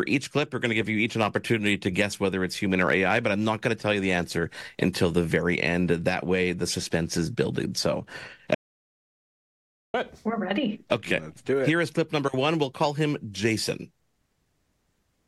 each clip, we're going to give you each an opportunity to guess whether it's human or AI, but I'm not going to tell you the answer until the very end. That way, the suspense is building. So, it. We're ready. Okay. Let's do it. Here is clip number one. We'll call him Jason.